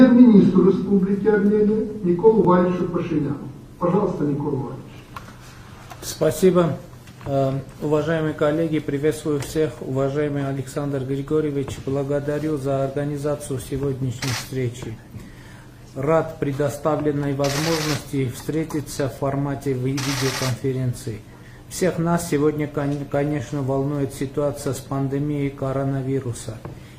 премьер-министру Республики Армения Николу Валичу Пашиняну. Пожалуйста, Никола Валич. Спасибо. Э, уважаемые коллеги, приветствую всех. Уважаемый Александр Григорьевич, благодарю за организацию сегодняшней встречи. Рад предоставленной возможности встретиться в формате видеоконференции. Всех нас сегодня, конечно, волнует ситуация с пандемией коронавируса